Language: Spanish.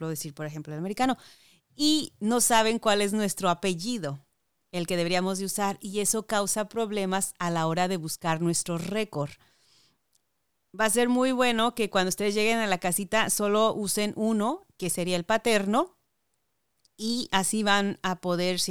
decir, por ejemplo, el americano, y no saben cuál es nuestro apellido, el que deberíamos de usar, y eso causa problemas a la hora de buscar nuestro récord. Va a ser muy bueno que cuando ustedes lleguen a la casita solo usen uno, que sería el paterno, y así van a poder, si